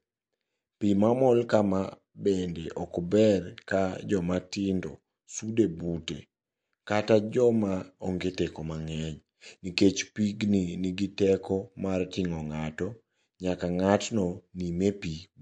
Pii mamol kama bende okber ka jomatindo sude bute kata joma onge teko mang'eny, nikech pigni nigi teko mar ting'o ng'ato nyaka ng'atno nime pii